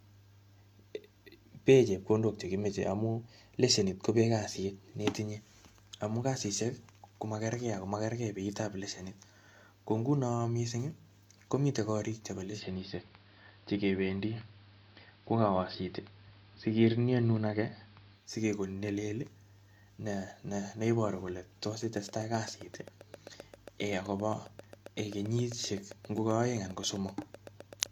bee chepkondok che kimeche amu lesenit ko bee kasit neitinye amu kasisiek ii ko makerkei ako makerkei beitab lesenit, ko nguno mising ii komite gorik chebo lesenisiek che kebendi ye kaosit ii si kerinuenun ake sikekonin ne leel ii ne iboru kole tos itestai ak kasit ii akobo kenyisiek ngo ko aeng anan ko somok.